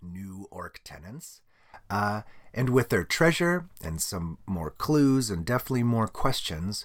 new orc tenants. Uh, and with their treasure and some more clues and definitely more questions,